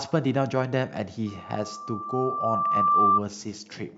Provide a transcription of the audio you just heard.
husband did not join them as he has to go on an overseas trip